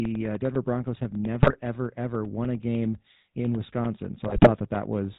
the uh, Denver Broncos have never ever ever won a game in Wisconsin. So I thought that that was